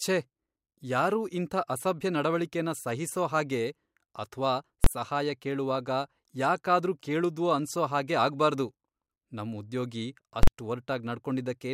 ಛೇ! ಯಾರೂ ಇಂಥ ಅಸಭ್ಯ ನಡವಳಿಕೆನ ಸಹಿಸೋ ಹಾಗೆ ಅಥ್ವಾ ಸಹಾಯ ಕೇಳುವಾಗ ಯಾಕಾದ್ರೂ ಕೇಳುದ್ವೋ ಅನ್ಸೋ ಹಾಗೆ ಆಗ್ಬಾರ್ದು. ನಮ್ ಉದ್ಯೋಗಿ ಅಷ್ಟ್ ಒರ್ಟಾಗ್ ನಡ್ಕೊಂಡಿದ್ದಕ್ಕೆ